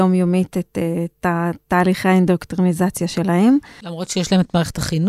יומיומית את, אה, תהליכי האינדוקטרניזציה שלהם. למרות שיש להם את מערכת